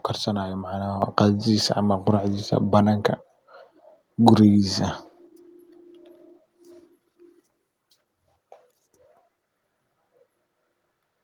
kukarsanayo micnaha qadadhisa ama guracdisa bananka gurigisa.